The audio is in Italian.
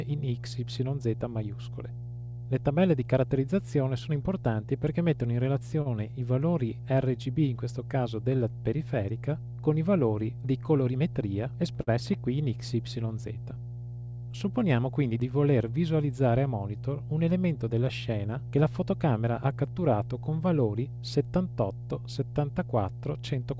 in x, y, z maiuscole. Le tabelle di caratterizzazione sono importanti perché mettono in relazione i valori RGB, in questo caso della periferica, con i valori di colorimetria espressi qui in XYZ. Supponiamo quindi di voler visualizzare a monitor un elemento della scena che la fotocamera ha catturato con valori 78, 74,